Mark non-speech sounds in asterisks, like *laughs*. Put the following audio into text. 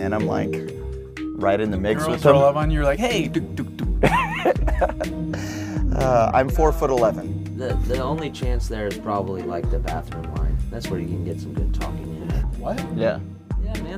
then I'm like right in the mix Girls with them. Girls on you, like, hey. *laughs* uh, I'm four foot eleven. The the only chance there is probably like the bathroom line. That's where you can get some good talking in. What? Yeah. Yeah, man.